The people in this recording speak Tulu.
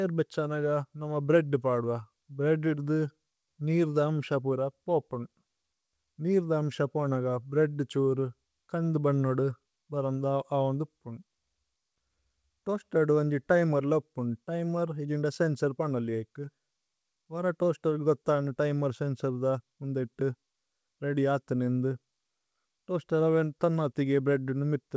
വയര് ബേഛനഗ। നമ ബ്രേദ്ദുപദുവ തോഅസ്തേര്ദ ബ്രേദ്ദുദു നീര്ദ। അമ്ശപുര പോപുന് നീര്ദ അമ്ശപുനഗ। ബ്രേദ്ദുഛുരു കന്ദുബന്നുദു ബരന്ദ അവന്ധുപ്പുന്। തോഅസ്തേര്ദു വന്ജി തിമേര്ല ഉപ്പുന് തിമേര് ഇസിന്ദ। സേന്സോര് പനലിയേഇക്കു വര തോഅസ്തേര്ഗു കോഥനേ। Timer സേന്സോര്ദ ഉന്ദേതു ready. ആഥിനേന്ദു തോഅസ്തേര് അവേന് ഥനഥിഗേ। ബ്രേദ്ദുനു മിത്തഥു